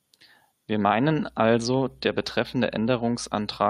Wir meinen also, der betreffende Änderungsantrag